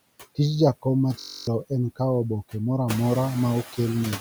Tij jakom machielo en kawo oboke moro amora ma okel ne